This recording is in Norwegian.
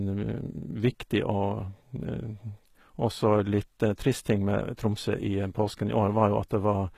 en viktig og også litt trist ting med Tromsø i påsken i år var jo at det var